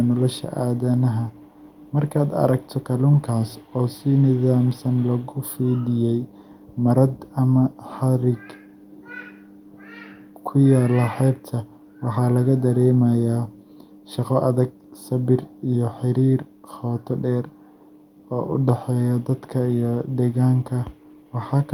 nolosha aadanaha. Markaad aragto kalluunkaas oo si nidaamsan loogu fidiyay marad ama xarig ku yaal xeebta, waxaa laga dareemayaa shaqo adag, sabir, iyo xiriir qoto dheer oo u dhexeeya dadka iyo deegaanka. Waxaa